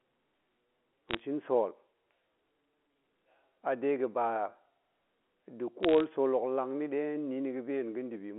shin sool a dega̱ ba da̱ kwal sool hok lang nni de hen nin yi ga̱pe hen ganda bi